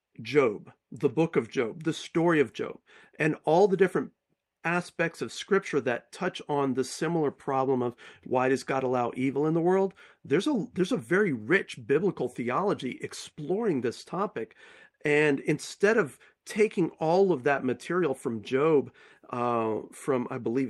Job, the book of Job, the story of Job, and all the different aspects of scripture that touch on the similar problem of why does God allow evil in the world? There's a there's a very rich biblical theology exploring this topic. And instead of taking all of that material from Job, uh, from I believe